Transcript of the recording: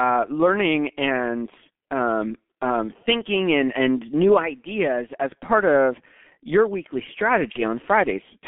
uh, learning and um, um, thinking and, and new ideas as part of your weekly strategy on Fridays. Tell